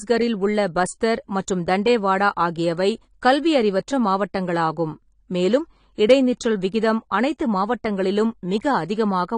சத்தீஸ்கரில் உள்ள பஸ்தர் மற்றும் தண்டேவாடா ஆகியவை கல்வியறிவற்ற மாவட்டங்களாகும், மேலும் இடைநிற்றல் விகிதம் அனைத்து மாவட்டங்களிலும் மிக அதிகமாக